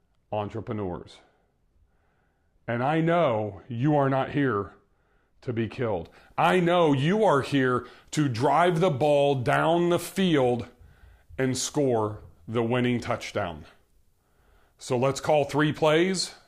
entrepreneurs. And I know you are not here to be killed. I know you are here to drive the ball down the field and score the winning touchdown. So let's call three plays.